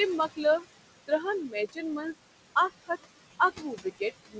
مۄکلٲو ترہَن میچن منٛز اکھ ہتھ اکوُہ وِکیٹ